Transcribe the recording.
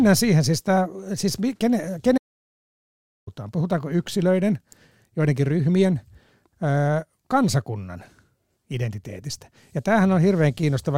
siihen. Siis, tää, siis kenen, kenen puhutaan? Puhutaanko yksilöiden, joidenkin ryhmien, äh, kansakunnan identiteetistä? Ja tämähän on hirveän kiinnostava